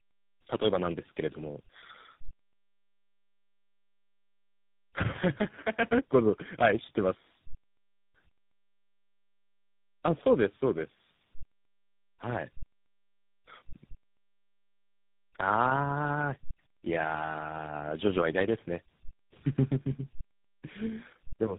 例えばなんですけれども。ごぞ、はい、知ってます。あ、そうです、そうです。はい。あー、いやー、ジョジョは偉大ですね。でも